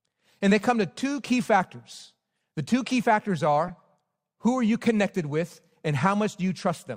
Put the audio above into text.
And they come to two key factors. The two key factors are who are you connected with and how much do you trust them?